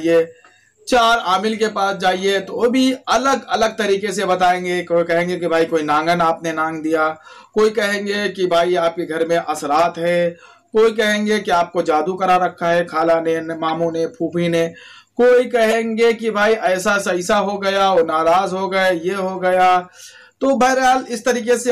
जाइए चार आमिल के पास जाइए तो वो भी अलग अलग तरीके से बताएंगे कोई कहेंगे कि भाई कोई नांगन आपने नांग दिया कोई कहेंगे कि भाई आपके घर में असरात है कोई कहेंगे कि आपको जादू करा रखा है खाला ने मामू ने फूफी ने कोई कहेंगे कि भाई ऐसा सैसा हो गया वो नाराज हो गए ये हो गया तो बहरहाल इस तरीके से